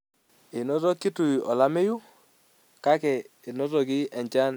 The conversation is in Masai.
Enoto Kitui olameyu, kake enotoki enchan